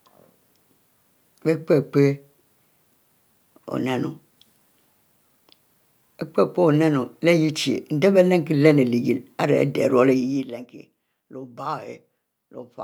bie pie-pie oninu leh leh chie, bie lehlenu ari ade iruleh hay kie leh nu, obieh leh ochie o'h